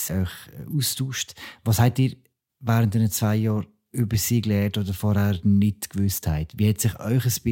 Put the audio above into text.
euch äh, austauscht. Was habt ihr während diesen zwei Jahren über sie gelernt oder vorher nicht gewusst habt? Wie hat sich euer